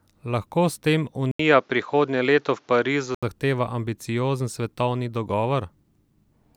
Lahko s tem Unija prihodnje leto v Parizu zahteva ambiciozen svetovni dogovor?